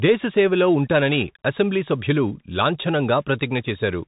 దేశ సేవలో ఉంటానని అసెంబ్లీ సభ్యులు లాంఛనంగా ప్రతిజ్ఞ చేశారు.